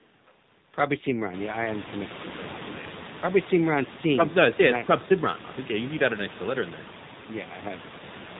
Probably Simran. Yeah, I added some extra letters in there. Probably Simran Singh. Prob, no, it's, yeah, it's I, Prab Simran. I think yeah, you've added an extra letter in there. Yeah, I have.